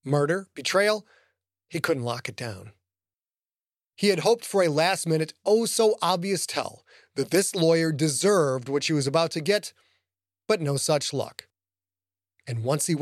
murder, betrayal, he couldn't lock it down. He had hoped for a last minute, oh so obvious tell that this lawyer deserved what she was about to get, but no such luck. And once he